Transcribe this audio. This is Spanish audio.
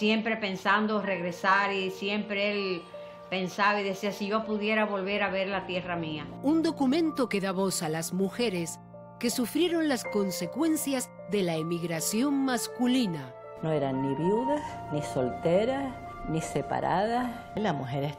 siempre pensando regresar y siempre él pensaba y decía si yo pudiera volver a ver la tierra mía. Un documento que da voz a las mujeres que sufrieron las consecuencias de la emigración masculina. No eran ni viudas, ni solteras, ni separada. La mujer